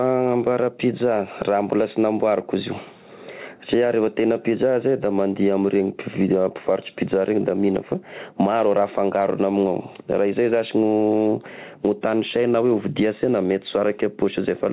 Fagnamboara pizza! Raha mbola sy namboariko izy io, satria raha ia te hihina pizza ia zay da mandeha amiregny mpivi- mpivarotra pizza reny da mihina fa maro e raha afangarony amignao, raha zay zasy no, no tanisaina hoe, hovidia an-sena mety tsy ho araka gne poso zay fa